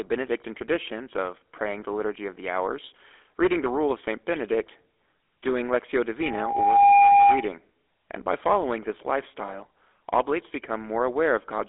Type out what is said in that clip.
Benedictine traditions of praying the Liturgy of the Hours, reading the Rule of St. Benedict, doing Lectio Divina or spiritual reading. And by following this lifestyle, oblates become more aware of God's